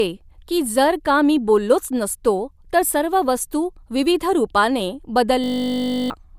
की जर का मी बोललोच नसतो तर सर्व वस्तु विविधरूपाने बदलल्या